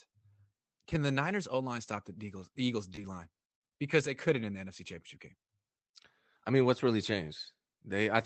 Can the Niners O line stop the Eagles Eagles D line? Because they couldn't in the NFC Championship game. I mean, what's really changed? They I